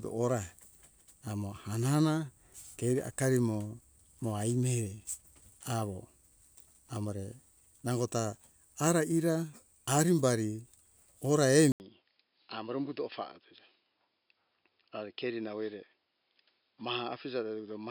ora amo hanana keri akari mo moa imehe awo amore nangota ara ira arimbari ora aniamore umbuto ofatiza ara keri na oire maha aije danda maha